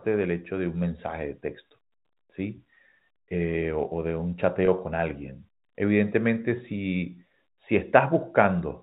del hecho de un mensaje de texto, ¿sí? Eh, o, de un chateo con alguien. Evidentemente, si, si estás buscando